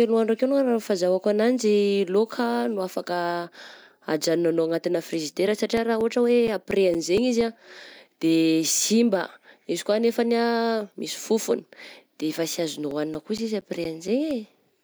telo andro akeo longany ny fahazahoko anazy lôka no afaka ajanonanao anatigna frizidera satria raha ohatra hoe après anzegny izy ah de simba, izy koa anefany ah misy fofogna dia efa sy azonao hoanigna kosa izy eh après anzegny eh.